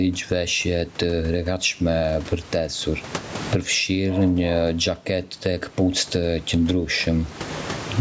valixhe veshje të rehatshme për të ecur, përfshirë një xhaketë dhe këpucë të qëndrueshme.